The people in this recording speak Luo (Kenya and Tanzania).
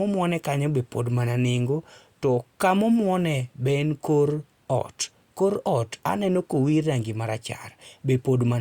momuone kanyo be pod en mana nengo. To kama omuone be en kor ot, kor ot aneno ka owir rangi marachar be pod mana